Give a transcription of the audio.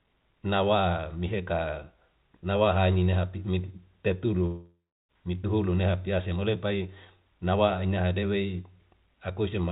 nawa mi heka nawa hai nini hapi mit teturu, mituhulu ne hapiase mo le pai nawa ine hade wei akuise ma